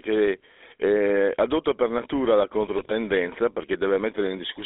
che eh, adotta per natura la controtendenza perché deve mettere in